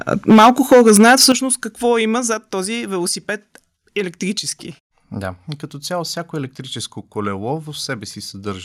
Малко хора знаят всъщност какво има зад този велосипед електрически. Да, и като цяло всяко електрическо колело в себе си съдържа